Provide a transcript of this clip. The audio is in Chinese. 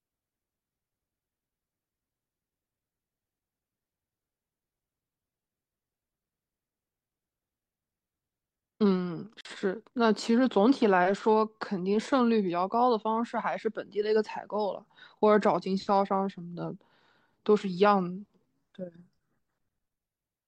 嗯，是。那其实总体来说，肯定胜率比较高的方式还是本地的一个采购了，或者找经销商什么的，都是一样的。对，